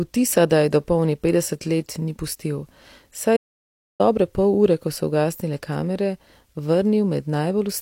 Vtisa, da je dopolnil petdeset let, ni pustil, saj dobre pol ure, ko so ugasnile kamere, vrnil med najbolj